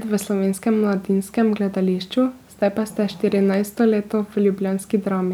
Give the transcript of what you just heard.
v Slovenskem mladinskem gledališču, zdaj pa ste štirinajsto leto v ljubljanski Drami.